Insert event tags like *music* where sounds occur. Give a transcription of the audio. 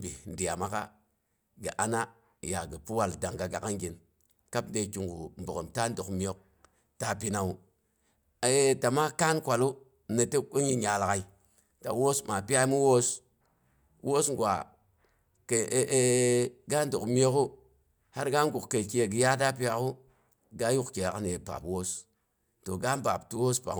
biss dyaamaak'a gi ana ya gi pi wal dangga gaak'a migin. Ni kigu bogghom la dək miok, ta pinnawu *hesitation* tama kaan ti kwallu, niti pang nyingnya lag'ai, ta woos maa pyai mi woos. woos gwa kəi *hesitation* ga dək miok'u, har ga guk kəi kiye gi yaatra pyok'aaku, gayuk kyaak niye paab woos. to ga baab ti woos pangnga,